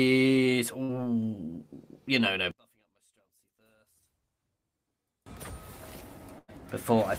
please. Ooh. You know, no, buffing up my Streltsi Thirst. Before I